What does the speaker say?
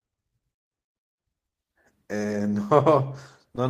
Eh, no, no,